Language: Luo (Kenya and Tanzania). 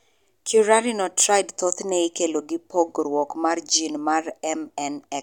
Currarino triad thothne ikelo gi pogruok mar gin mar MNX1